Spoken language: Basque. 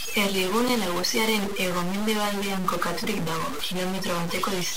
Herrigune nagusiaren hego-mendebaldean kokaturik dago, kilometro bateko